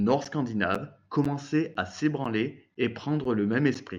Nord Scandinave commençait à s'ébranler et prendre le même esprit.